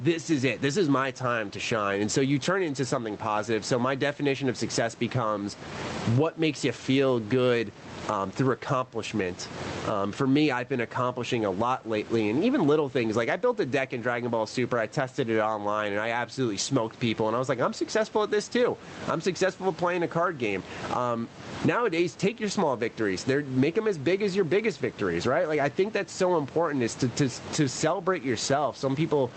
this is it. This is my time to shine. And so you turn it into something positive. So my definition of success becomes what makes you feel good um, through accomplishment. Um, for me, I've been accomplishing a lot lately, and even little things. Like I built a deck in Dragon Ball Super. I tested it online, and I absolutely smoked people. And I was like, I'm successful at this too. I'm successful at playing a card game. Um, nowadays take your small victories. they make them as big as your biggest victories, right? Like I think that's so important is to to to celebrate yourself. Some people